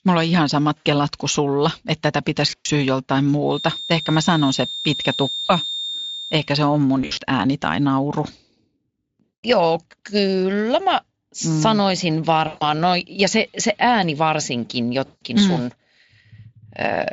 Mulla on ihan samat kelat kuin sulla, että tätä pitäisi kysyä joltain muulta. Ehkä mä sanon se pitkä tukka. Ehkä se on mun just ääni tai nauru. Joo, kyllä mä mm. sanoisin varmaan. No, ja se, se ääni varsinkin jotenkin mm. sun mm